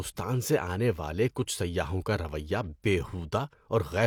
ہندوستان سے آنے والے کچھ سیاحوں کا رویہ بیہودہ اور غیر